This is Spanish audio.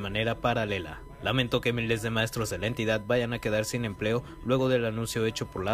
manera paralela. Lamentó que miles de maestros de la entidad vayan a quedar sin empleo luego del anuncio hecho por la